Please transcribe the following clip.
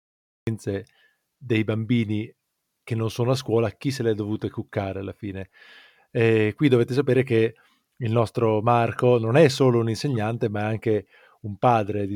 conseguenze dei bambini che non sono a scuola, chi se le è dovute cuccare alla fine. E qui dovete sapere che il nostro Marco non è solo un insegnante, ma è anche un padre di